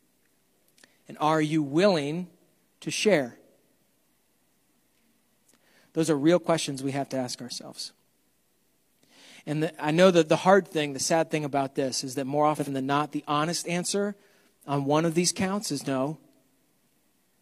And are you willing to share? Those are real questions we have to ask ourselves. And the, I know that the hard thing, the sad thing about this, is that more often than not, the honest answer on one of these counts is no,